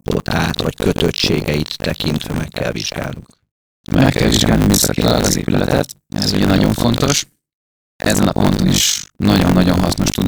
állapotát vagy kötöttségeit tekintve meg kell vizsgálnunk. Meg kell vizsgálni műszakilag az épületet, ez ugye nagyon fontos. Ezen a ponton is nagyon-nagyon hasznos tud